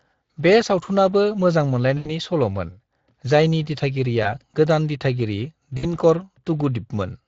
बे सावथुनाबो मोजां मोनलायनायनि सल'मोन, जायनि दिथागिरिआ गोदान दिथागिरि दिनकर तूगुदीपमोन।